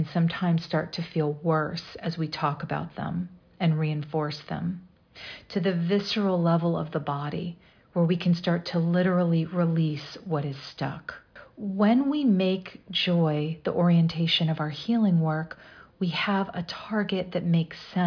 sometimes start to feel worse as we talk about them and reinforce them, to the visceral level of the body, where we can start to literally release what is stuck. When we make joy the orientation of our healing work, we have a target that makes sense